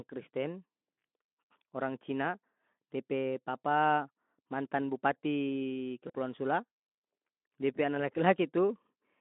kristen orang cina de pe papa mantan bupati kepulauan sula dia pe ana laki-laki tu